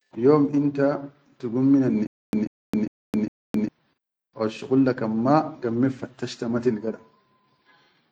yom inta tugunni minanniʼaas haw asshuqul da kan ma gammet fattashta ma tilga da